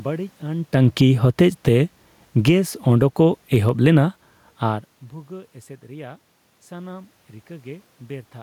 ᱵᱟᱹᱲᱤᱡᱽ ᱟᱱ ᱴᱟᱹᱝᱠᱤ ᱦᱚᱛᱮᱡᱛᱮ ᱜᱮᱥ ᱳᱰᱳᱠᱚᱜ ᱮᱦᱚᱵ ᱞᱮᱱᱟ ᱟᱨ ᱵᱷᱩᱜᱟᱹᱜ ᱮᱥᱮᱫ ᱨᱮᱭᱟᱜ ᱥᱟᱱᱟᱢ ᱨᱤᱠᱟᱹᱜᱮ ᱵᱮᱨᱛᱷᱟᱜᱼᱟ